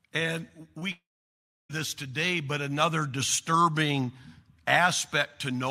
And we this today, but another disturbing aspect to